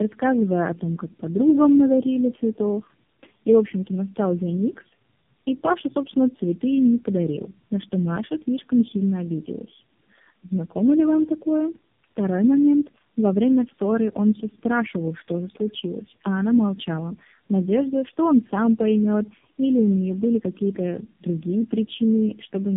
рассказывая о том, как подругам надарили цветов. И, в общем-то, настал день Икс, и Паша, собственно, цветы не подарил, на что Маша слишком сильно обиделась. Знакомо ли вам такое? Второй момент. Во время ссоры он все спрашивал, что же случилось, а она молчала, в надежде, что он сам поймет или у нее были какие-то другие причины, чтобы